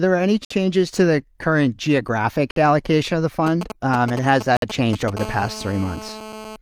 there any changes to the current geographic allocation of the fund? Um, and has that changed over the past three months?